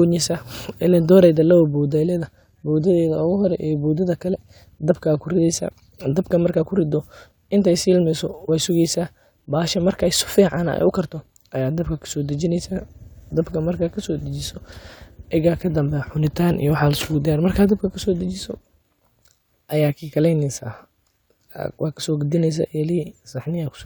ukalagoyneysa waliba doreyda lawaa bowdaa aya ledhah, bowdadheda oguhore iyo bowdadeda kale, dabka kurideysaa, dabka marka kurido intay shilmeyso wasugeysaa, baxasha marka su ficaan ay ukarto ayad dabka kasodajineysaa, dabka marka kasodajisoo wa digaa kadib aa cunitan iyo wax illiskuladiyarina, marka dabka kasodajisoo aya kikaleyneysa, wa kasogadineysaa elixii saxnii aya